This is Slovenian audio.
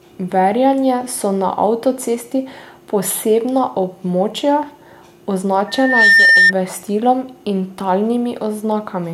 preverjanje so na avtocesti posebna območja, označena z obvestilom in talnimi oznakami.